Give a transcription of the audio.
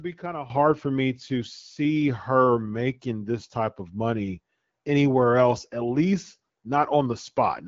be kind of hard for me to see her making this type of money anywhere else, at least not on the spot.